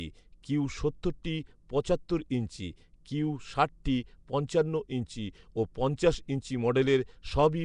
Q সত্তরটি পঁচাত্তর ইঞ্চি, এবং কিউ ষাটটি পঞ্চান্ন ইঞ্চি ও পঞ্চাশ ইঞ্চি মডেলের সবই